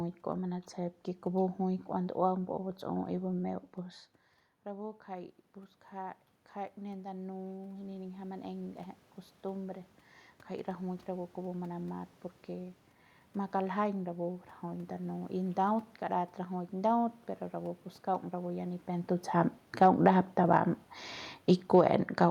rajuik kua manatsjep ke kupu kua ndu'uaung kua batsu y bumeu pus rapu jai pus ngjai ngjai ne ndanu ne niñja man'eiñ l'eje costumbre ngjai rajuik rapu kupu manamat por ke makaljaiñ rapu rajui ndanu y nda'aut karat rajuik nda'aut pero rapu pus kaung rapu ya ni pe tutsjam kaung ndajap tabam y ku'uem kaung